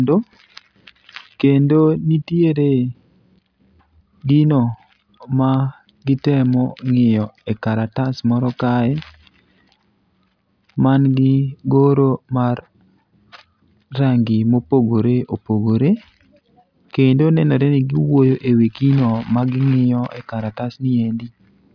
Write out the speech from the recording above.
kendo nitiere gino ma gitemo ng'iyo ekaratas moro kae man gi goro mar rangi mopogore opogore, kendo nenore ni giwuoyo e wi gino maging'io e karatasni endi.